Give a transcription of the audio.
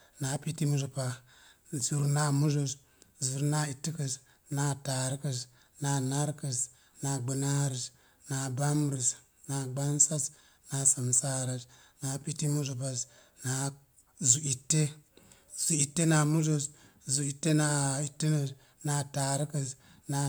naa piti muzə pa, zur naa muzoz, naa ittəkəz, naa taarukəz, naa narkəz, naa gbonaarəz, naa bambrəz, naa gbansaz, naa samsaaraz, naa piti muzə paz, naa zu itte, zu itte naa muzəz, zu itte naa ittənaz, naa taarəkəz, naa